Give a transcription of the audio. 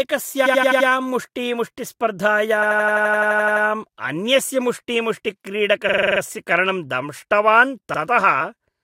एकस्यां मुष्टीमुष्टिस्पर्धायाम् अन्यस्य मुष्टीमुष्टिक्रीडकस्य कर्णं दंष्टवान् ततः